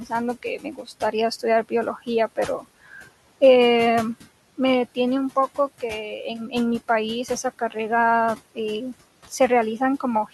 pensando que me gustaría estudiar biología, pero eh, me detiene un poco que en, en mi país esa carrera eh, se realizan como